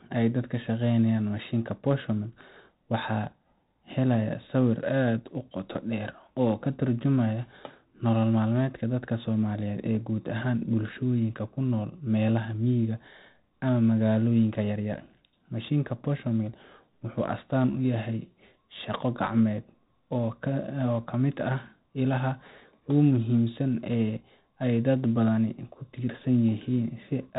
ay dadka kashaqeynayan mashinka posho mill waxa haleya sawir aad u qota dher oo katurjamayo nolol maalmeedka dadla soomaaliyed ee guud ahan bulshoyinka kunol malaha miyiga ama magaoyinka yaryar ,mashinka posh mill wuxuu astan uyahay shaqo gacmeed oo kamid ah ilaha ogu muhiimsan ay dad badan kutirsan yihiin si